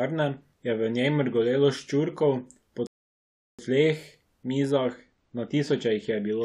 pekarne, je v njej mrgolelo ščurkov, po tleh, mizah, na tisoče jih je bilo.